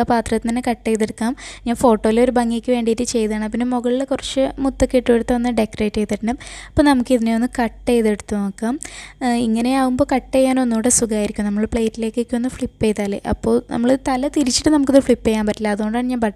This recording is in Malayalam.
ആ പാത്രത്തിൽ തന്നെ കട്ട് ചെയ്തെടുക്കാം ഞാൻ ഫോട്ടോയിൽ ഒരു ഭംഗിക്ക് വേണ്ടിയിട്ട് ചെയ്തതാണ് പിന്നെ മുകളിൽ കുറച്ച് മുത്തൊക്കെ ഇട്ട് കൊടുത്ത് ഒന്ന് ഡെക്കറേറ്റ് ചെയ്തിട്ടുണ്ട് അപ്പോൾ നമുക്ക് ഇതിനെ ഒന്ന് കട്ട് ചെയ്തെടുത്ത് നോക്കാം ഇങ്ങനെ ആകുമ്പോൾ കട്ട് ചെയ്യാൻ ഒന്നുകൂടെ സുഖമായിരിക്കും നമ്മൾ പ്ലേറ്റിലേക്കൊക്കെ ഒന്ന് ഫ്ലിപ്പ് ചെയ്താൽ അപ്പോൾ നമ്മൾ തല തിരിച്ചിട്ട് നമുക്കത് ഫ്ലിപ്പ് ചെയ്യാൻ പറ്റില്ല അതുകൊണ്ടാണ് ഞാൻ ബട്ടർ